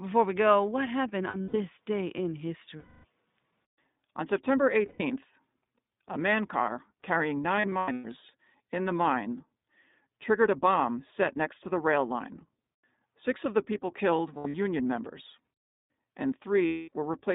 before we go, what happened on this day in history? On September 18th, a man car carrying nine miners in the mine triggered a bomb set next to the rail line. Six of the people killed were union members, and three were replacement